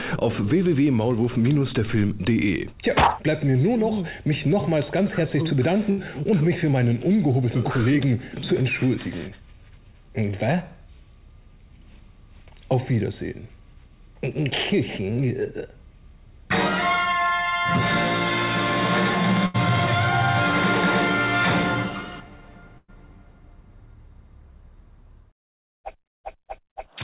auf www.maulwurf-derfilm.de. Tja, bleibt mir nur noch, mich nochmals ganz herzlich zu bedanken und mich für meinen ungehobelten Kollegen zu entschuldigen. Was? Auf Wiedersehen. Kirchen.